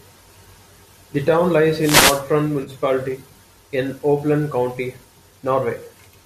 The town lies in Nord-Fron municipality in Oppland County, Norway.